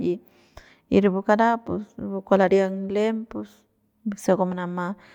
y y rapu kara pus rapua kua lariang lem pus se kua manama